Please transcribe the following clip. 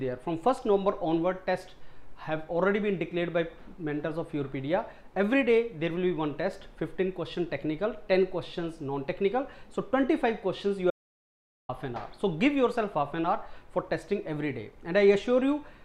there from 1st number onward test have already been declared by mentors of Yourpedia. Every day there will be one test, 15 question technical, 10 questions non-technical. So 25 questions you half an hour. So give yourself half an hour for testing every day. And I assure you